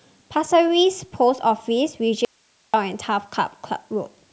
Pasir Ris Post Office Regin and Turf Club Club Road